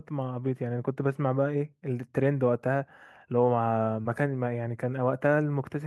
مع عبيط يعني كنت بسمع بقى ايه الترند وقتها اللي هو مع ما كان ما يعني كان وقتها المكتسحين